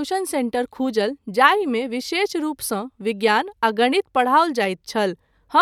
tuition centre खुजल जाहिमे विशेषरूपसँ विज्ञान आ गणित पढ़ाओल जाइत छल,